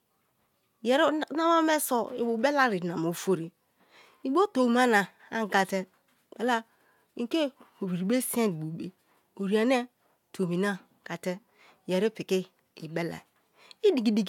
yeri nama ma so ibubelai nama ofori i ke tomi ma na anga te gba la i ke obiri me sinye bobe ori ane tomi na anga te yeri piki ibelai idiki diki